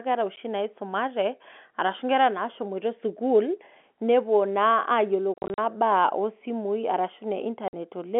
kera oshi naisumate arashu nashomoita sukuul nepuo naa ayiolou kuna baa osimui arashu ne internet